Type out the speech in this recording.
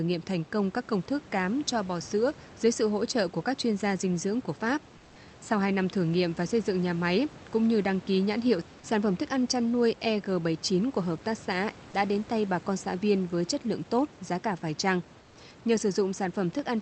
nghiệm thành công các công thức cám cho bò sữa dưới sự hỗ trợ của các chuyên gia dinh dưỡng của Pháp. Sau 2 năm thử nghiệm và xây dựng nhà máy, cũng như đăng ký nhãn hiệu, sản phẩm thức ăn chăn nuôi EG79 của hợp tác xã đã đến tay bà con xã viên với chất lượng tốt, giá cả phải chăng. Nhờ sử dụng sản phẩm thức ăn